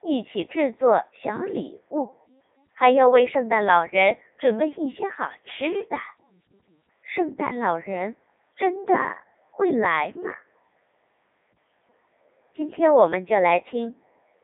一起制作小礼物，还要为圣诞老人准备一些好吃的。圣诞老人真的会来吗？今天我们就来听